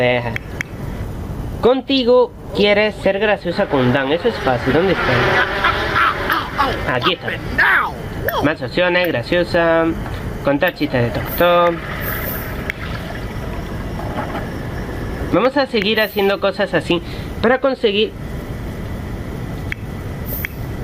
oveja. Contigo quieres ser graciosa con Dan. Eso es fácil. ¿Dónde está? Aquí está. Más opciones, graciosa. Contar chistes de tostón. Vamos a seguir haciendo cosas así para conseguir...